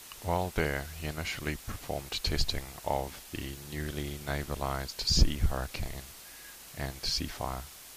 While there he initially performed testing of the newly navalised Sea Hurricane and Seafire.